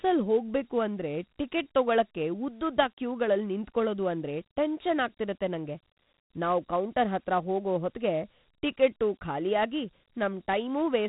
ಹೋಗ್ಬೇಕು ಅಂದ್ರೆ ಟಿಕೆಟ್‌ ತಗೊಳಕ್ಕೆ ಉದ್ದುದ್ದ ಕ್ಯೂಗಳಲ್ಲ್‌ ನಿಂತ್ಕೊಳದು ಅಂದ್ರೆ ಟೆನ್ಷನ್‌ ಆಗ್ತಿರತ್ತೆ ನಂಗೆ, ನಾವ್‌ ಕೌಂಟರ್‌ ಹತ್ರ ಹೋಗೋ ಹೊತ್ಗೆ ಟಿಕೆಟ್ಟೂ ಖಾಲಿಯಾಗಿ ನಮ್‌ ಟೈಮೂ